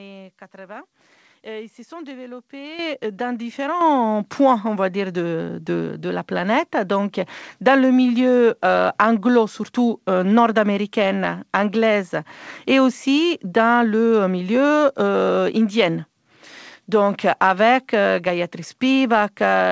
années 80. ils se sont développés euh, dans différents points, on va dire, de, la planète. Donc, dans le milieu euh, anglo, surtout nord-américaine, anglaise, et aussi dans le milieu indienne. indien. Donc, avec Gayatri Spivak,